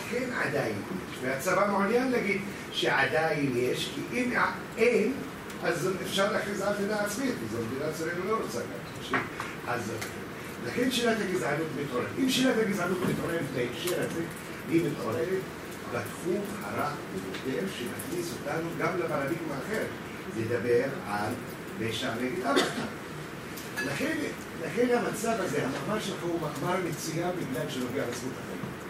אכן עדיין יש, והצבא מעוניין להגיד שעדיין יש, כי אם אין, אז אפשר להכריז על מדינה עצמית, וזו מדינה אצלנו לא רוצה גם. אז לכן שאלת הגזענות מתעוררת. אם שאלת הגזענות מתעוררת בהקשר הזה, היא מתעוררת בתחום הרע ביותר שמכניס אותנו גם לפרדיגמה אחרת, לדבר על פשע נגד אבא לכן, לכן המצב הזה, המאמר שלך הוא מאמר מצוין בגלל שנוגע לזכות החיים.